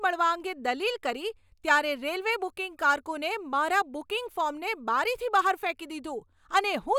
મળવા અંગે દલીલ કરી ત્યારે રેલવે બુકિંગ કારકુને મારા બુકિંગ ફોર્મને બારીની બહાર ફેંકી દીધું અને હું